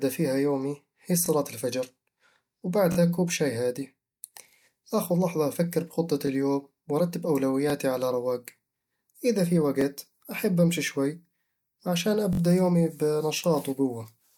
فيها يومي هي صلاة الفجر، وبعدها كوب شاي هادي أخذ لحظة أفكر بخطة اليوم وأرتب أولوياتي على رواق إذا في وقت، أحب أمشي شوي عشان أبدأ يومي بنشاط وقوة